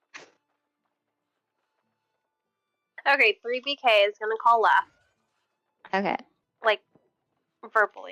3BK is going to call left. Okay. Like, verbally.